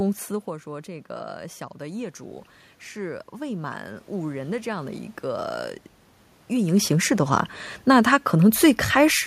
公司或者说这个小的业主是未满五人的这样的一个运营形式的话，那他可能最开始